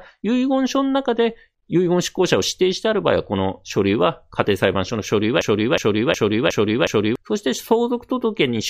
遺言書の中で、遺言執行者を指定してある場合は、この書類は、家庭裁判所の書類はそして相続届に